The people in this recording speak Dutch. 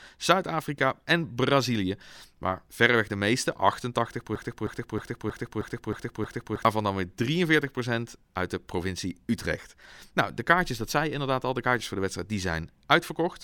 Zuid-Afrika en Brazilië. Maar verreweg de meeste, daarvan dan weer 43% uit de provincie Utrecht. Nou, de kaartjes, dat zei inderdaad al, de kaartjes voor de wedstrijd, die zijn uitverkocht.